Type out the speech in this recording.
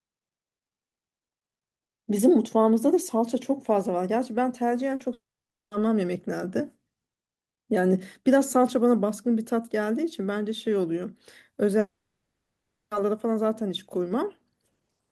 Bizim mutfağımızda da salça çok fazla var. Gerçi ben tercihen çok kullanmam yemeklerde. Yani biraz salça bana baskın bir tat geldiği için bence şey oluyor. Özellikle zeytinyağları falan zaten hiç koymam.